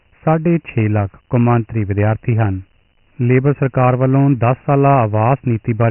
6.5 ਲੱਖ ਕੁਮਾਂਤਰੀ ਵਿਦਿਆਰਥੀ ਹਨ ਲੇਬਰ ਸਰਕਾਰ ਵੱਲੋਂ 10 ਸਾਲਾ ਆਵਾਸ ਨੀਤੀ